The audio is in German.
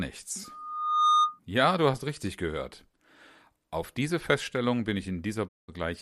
nichts. Ja, du hast richtig gehört. Auf diese Feststellung bin ich in dieser gleich